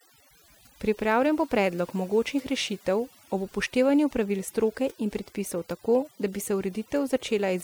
Pripravljen bo predlog mogočih rešitev ob upoštevanju pravil stroke in predpisov tako, da bi se ureditev začela